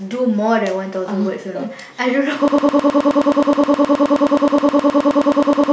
do more than one thousands words you know I don't know